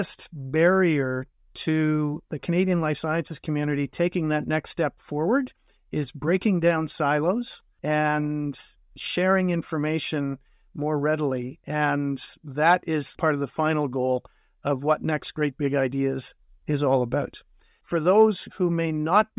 barrier to the Canadian life sciences community taking that next step forward is breaking down silos and sharing information more readily. And that is part of the final goal of what Next Great Big Ideas is all about. For those who may not